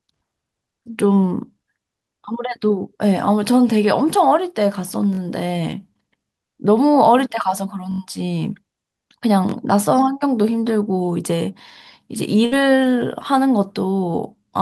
좀 아무래도 예, 아무 전 되게 엄청 어릴 때 갔었는데 너무 어릴 때 가서 그런지 그냥 낯선 환경도 힘들고 이제 이제 일을 하는 것도